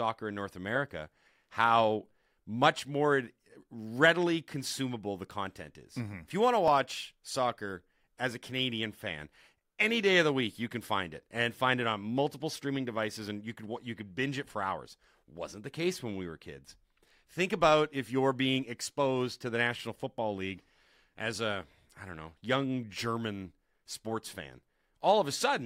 soccer in North America how much more readily consumable the content is. Mm-hmm. If you want to watch soccer as a Canadian fan. Any day of the week, you can find it and find it on multiple streaming devices, and you could you could binge it for hours. Wasn't the case when we were kids. Think about if you're being exposed to the National Football League as a I don't know young German sports fan. All of a sudden,